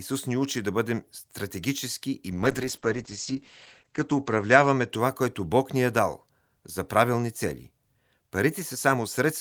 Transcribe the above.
Исус ни учи да бъдем стратегически и мъдри с парите си, като управляваме това, което Бог ни е дал – за правилни цели. Парите са само средство